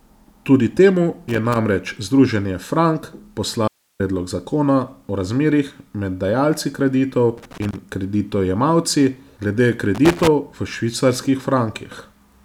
Tudi temu je namreč Združenje Frank poslalo predlog zakona o razmerjih med dajalci kreditov in kreditojemalci glede kreditov v švicarskih frankih.